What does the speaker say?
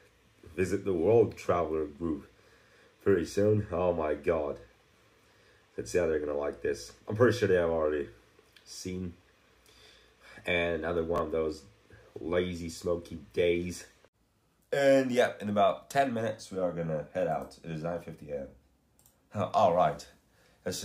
visit the World Traveler group pretty soon. Oh my god. Let's see how they're gonna like this. I'm pretty sure they have already seen and another one of those lazy, smoky days. And yeah, in about 10 minutes, we are gonna head out. It is 9.50 a.m. All right, that's